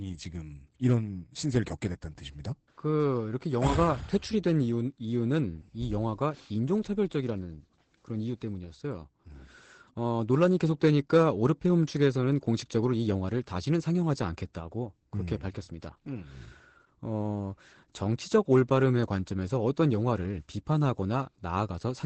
지금 이런 신세를 겪게 됐다는 뜻입니다. 그 이렇게 영화가 퇴출이 된 이유, 이유는 이 영화가 인종차별적이라는 그런 이유 때문이었어요. 음. 어, 논란이 계속되니까 오르페움 측에서는 공식적으로 이 영화를 다시는 상영하지 않겠다고 그렇게 음. 밝혔습니다. 음. 어, 정치적 올바름의 관점에서 어떤 영화를 비판하거나 나아가서